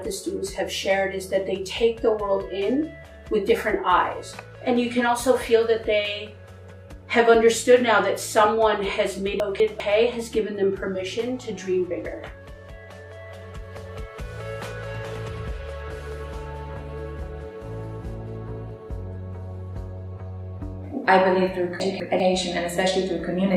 the students have shared is that they take the world in with different eyes. And you can also feel that they have understood now that someone has made it okay, has given them permission to dream bigger. I believe through education and especially through community